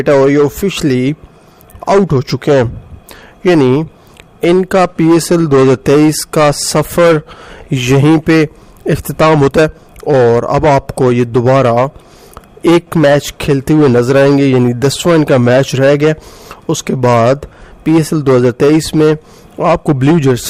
है और ये ऑफिशली आउट हो चुके हैं यानी इनका पी एस एल दो हज़ार तेईस का सफ़र यहीं पे अख्ताम होता है और अब आपको ये दोबारा एक मैच खेलते हुए नज़र आएंगे यानी दसवां इनका मैच रह गया उसके बाद हज़ार 2023 में आपको ब्लू जर्सी